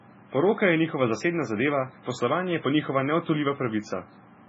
Poroka je njihova zasebna zadeva, poslovanje pa njihova neodtujljiva pravica.